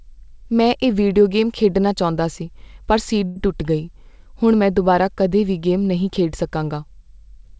ਮੈਂ ਇਹ video game ਖੇਡਣਾ ਚਾਹੁੰਦਾ ਸੀ ਪਰ ਸੀਡੀ ਟੁੱਟ ਗਈ। ਹੁਣ ਮੈਂ ਦੁਬਾਰਾ ਕਦੇ ਵੀ ਗੇਮ ਨਹੀਂ ਖੇਡ ਸਕਾਂਗਾ।